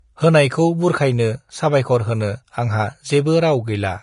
होनायखौ बुरखायनो साबायखर होनो आंहा जेबो राव गैला